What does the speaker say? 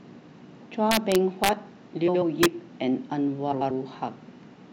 Chua Beng Huat Leo Yip and Anwarul Haque